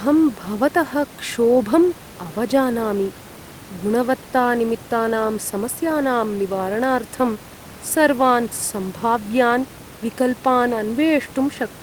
अहं भवतः क्षोभम् अवजानामि, गुणवत्तानिमित्तानां समस्यानां निवारणार्थं सर्वान् सम्भाव्यान् विकल्पान् अन्वेष्टुं